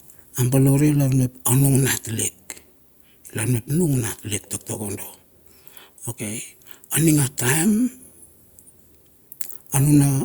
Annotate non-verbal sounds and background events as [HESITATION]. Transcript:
abalaurei [HESITATION] lar mep anung natlik lar mep nung natlik taktakodo okay aning ataem anuna oup